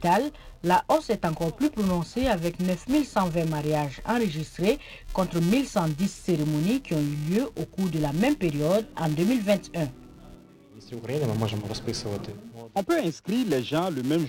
la hausse est encore plus prononcée avec 9120 mariages enregistrés contre 1110 cérémonies qui ont eu lieu au cours de la même période en 2021. On peut inscrire les gens le même